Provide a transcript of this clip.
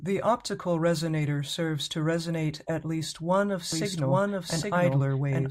The optical resonator serves to resonate at least one of signal and idler waves.